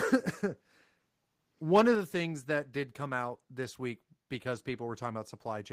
one of the things that did come out this week because people were talking about supply